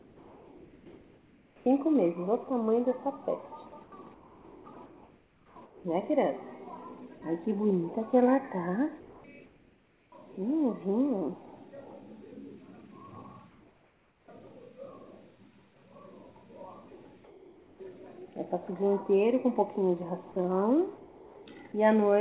Cinco meses, olha o tamanho dessa peste. Né, criança? Ai, que bonita que ela tá. Hum, vinho. Eu passo o dia inteiro com um pouquinho de ração. E à